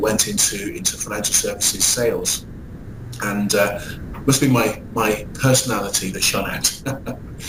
went into into financial services sales, and uh, must be my my personality that shone out,